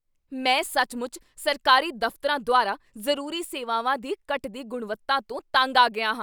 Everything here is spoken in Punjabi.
ਮੈਂ ਸੱਚਮੁੱਚ ਸਰਕਾਰੀ ਦਫ਼ਤਰਾਂ ਦੁਆਰਾ ਜ਼ਰੂਰੀ ਸੇਵਾਵਾਂ ਦੀ ਘਟਦੀ ਗੁਣਵੱਤਾ ਤੋਂ ਤੰਗ ਆ ਗਿਆ ਹਾਂ।